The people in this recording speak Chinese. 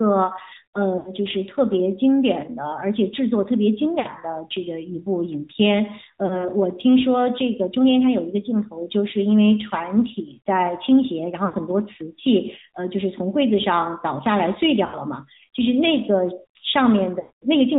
个，呃，就是特别经典的，而且制作特别精良的这个一部影片。呃，我听说这个中间它有一个镜头，就是因为船体在倾斜，然后很多瓷器，呃，就是从柜子上倒下来碎掉了嘛。就是那个上面的那个镜